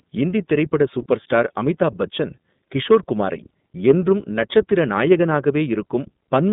இந்தித் திரைப்பட சூப்பர்ஸ்டார் அமிதாப் பச்சன் கிஷோர் குமாரை என்றும் நட்சத்திர நாயகனாகவே இருக்கும்